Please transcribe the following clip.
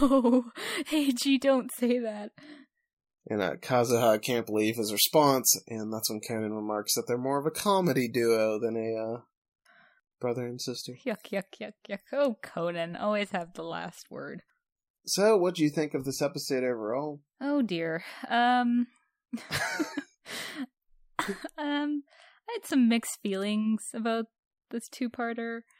no, Heiji, don't say that. And uh, Kazuha can't believe his response, and that's when Conan remarks that they're more of a comedy duo than a uh, brother and sister. Yuck, yuck, yuck, yuck. Oh, Conan, always have the last word. So, what do you think of this episode overall? Oh dear. Um, um, I had some mixed feelings about this two-parter.